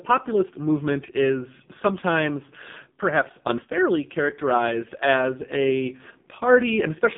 populist movement is sometimes, perhaps unfairly, characterized as a party, and especially